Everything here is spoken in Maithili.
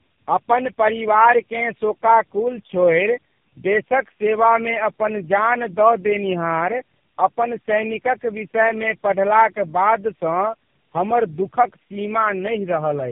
अपन परिवारकेँ शोकाकुल छोड़ि, देशक सेवामे अपन जान दऽ देनिहार अपन सैनिकक विषयमे पढ़लाक बादसँ हमर दुखक सीमा नहि रहल